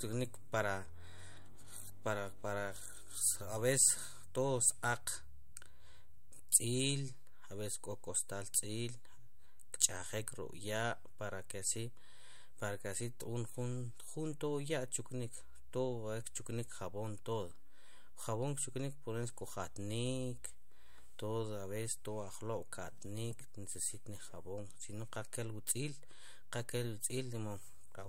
kchuknik para para aves tod sqaq tz'il aves ko kostal tz'il kchajik ruk'ya' para ke asi para ke asi jun tod wu ya' tchuknik tod kchuknik javon tod jan kchuknik por lo menos kojatnik tod aves aj lob' katnik nesesitna javon qa kelwu tz'il qakel wu tz'il